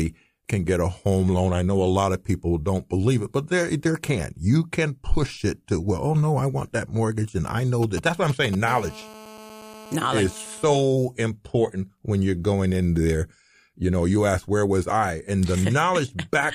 can get a home loan. I know a lot of people don't believe it, but there there can. You can push it to well, oh no, I want that mortgage and I know that. That's what I'm saying. Knowledge. Knowledge is so important when you're going in there. You know, you ask where was I? And the knowledge